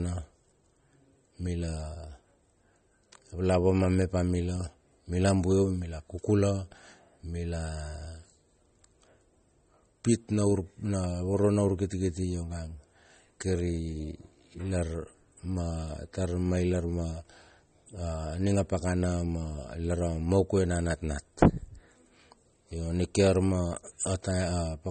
mila la vama me pa mila mila bueum mila kukula, mila pit na ur na voro na urkitikiti yongang kir i, lar ma tar ma ilar ma a aning a pakana ma ilar amaukue na natnat. Nikiar ma a taem a